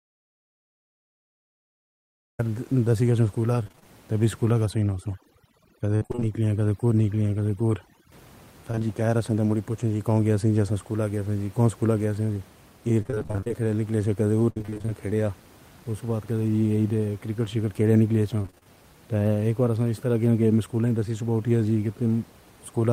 کہڑی دسّی گج سکول۔ تبھی سکول کس جانا۔ کدے کور نِکلی ہے، کدے کور نِکلی ہے، کدے کور۔ پھر جی کہہ رہا سندھو پُچھے جی کون کیا سیزن سکول گیا تھا؟ جی کون سکول گیا سنجی ایئر کدے بنٹے کھلاڑی نِکلے تو کدّی اُڑ نِکلے کھیڈےآ۔ اُس کے بعد کدّی ایہدے کرکٹ شِکار کھیلے نِکلے چھ۔ تے اک بار اِس طرح دے سکولں دسّی صبح اُٹھیا جی کہ تے سکول